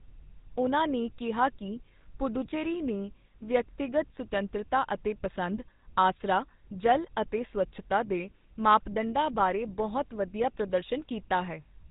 ਉਨ੍ਹਾਂ ਨੇ ਕਿਹਾ ਕਿ ਪੁੱਡੁਚੇਰੀ ਨੇ ਵਿਅਕਤੀਗਤ ਸੁਤੰਤਰਤਾ ਅਤੇ ਪਸੰਦ, ਆਸਰਾ, ਜਲ ਅਤੇ ਸਵੱਛਤਾ ਦੇ ਮਾਪਦੰਡਾਂ ਬਾਰੇ ਬਹੁਤ ਵਧੀਆ ਪ੍ਰਦਰਸ਼ਨ ਕੀਤਾ ਹੈ।